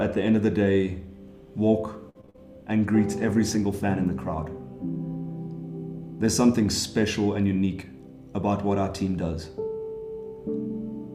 at the end of the day, walk and greet every single fan in the crowd. There's something special and unique about what our team does.